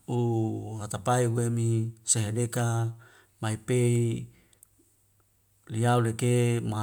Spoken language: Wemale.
ooo atapai we mi sehleka maipei liauleke